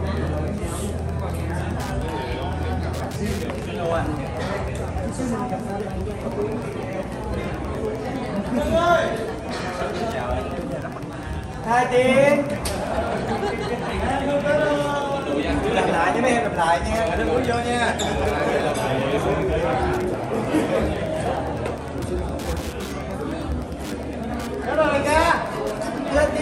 hai tiếng lặp lại nha mấy em lặp lại nha đừng uống vô nha đó rồi ca lên